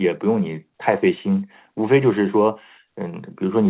也不用你太费心。无非就是说，嗯，比如说你